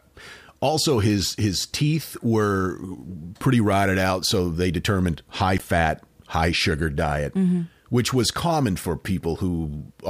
Also, his his teeth were pretty rotted out, so they determined high fat, high sugar diet, mm-hmm. which was common for people who